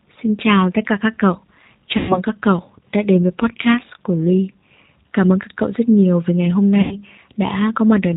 Xin chào tất cả các cậu. Chào các cậu đã đến với podcast của Ly. Cảm ơn các cậu rất nhiều vì ngày hôm nay đã có mặt ở